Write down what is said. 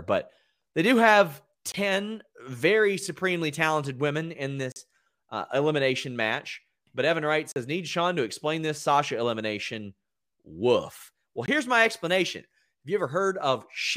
but they do have ten very supremely talented women in this uh, elimination match. But Evan Wright says need Sean to explain this Sasha elimination. Woof. Well, here's my explanation. Have you ever heard of